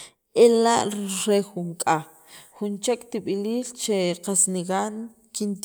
ela' re jun k'aj, jun chek tib'iliil che qas nigan